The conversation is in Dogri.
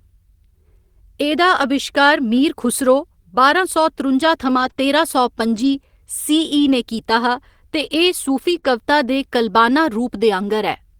एह्‌‌‌दा अविश्कार मीर खुसरो, बारां सौ त्रुंजा थमां तेरां सौ पं'जी, सीई ने कीता हा ते एह्‌‌ सूफी कविता दे कलबाना रूप दे आह्ंगर ऐ।